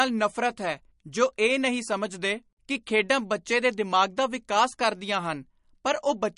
ਨਾਲ ਨਫ਼ਰਤ ਹੈ ਜੋ ਇਹ ਨਹੀਂ ਸਮਝਦੇ ਕਿ ਖੇਡਾਂ ਬੱਚੇ ਦੇ ਦਿਮਾਗ਼ ਦਾ ਵਿਕਾਸ ਕਰਦੀਆਂ ਹਨ ਪਰ ਉਹ ਬੱਚਿਆਂ